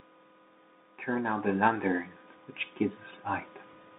Turn out the lantern which gives us light.